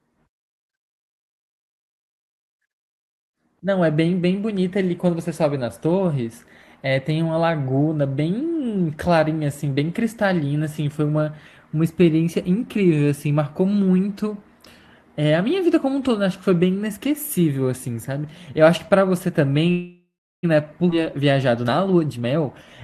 Não, é bem, bem bonita ali. Quando você sobe nas torres, é, tem uma laguna bem clarinha, assim, bem cristalina, assim. Foi uma, uma experiência incrível, assim. Marcou muito. É, a minha vida como um todo, né? acho que foi bem inesquecível, assim, sabe? Eu acho que pra você também, né, por via- viajado na lua de mel,